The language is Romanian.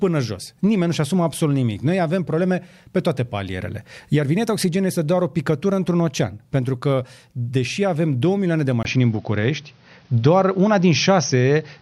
până jos. Nimeni nu-și asumă absolut nimic. Noi avem probleme pe toate palierele. Iar vineta oxigen este doar o picătură într-un ocean. Pentru că, deși avem 2 milioane de mașini în București, doar una din șase